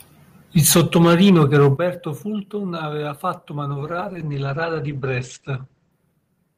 Il sottomarino che Roberto Fulton aveva fatto manovrare nella rada di Brest.